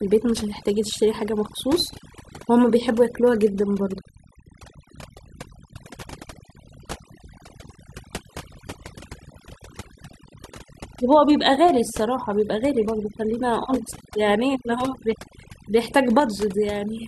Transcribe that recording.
البيت مش هتحتاجي تشتري حاجة مخصوص وهم بيحبوا ياكلوها جدا برضو وهو بيبقى غالي الصراحة بيبقى غالي برضو خلينا honest يعني ان هو بي- بيحتاج بادجت يعني